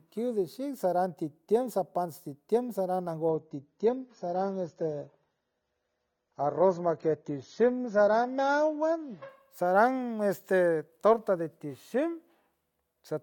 kiquiu de shik saran titien, sapan sitien, saran nango titien, saran este arroz maquetishin sarn miavang saran este torta de ti shing